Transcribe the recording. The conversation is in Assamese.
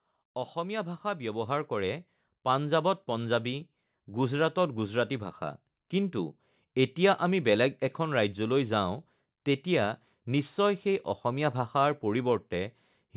অসমীয়া ভাষা ব্যৱহাৰ কৰে পাঞ্জাৱত পাঞ্জাৱী, গুজৰাটত গুজৰাটী ভাষা কিন্তু এতিয়া আমি বেলেগ এখন ৰাজ্যলৈ যাওঁ তেতিয়া নিশ্চয় সেই অসমীয়া ভাষাৰ পৰিৱৰ্তে